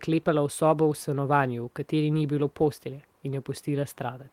zaklepala v sobo v stanovanju, v kateri ni bilo postelje, in jo pustila stradati.